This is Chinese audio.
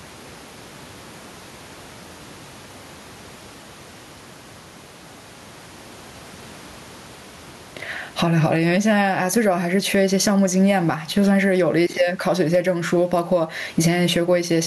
好嘞，好嘞，因为现在啊，最主要还是缺一些项目经验吧。就算是有了一些考取了一些证书，包括以前也学过一些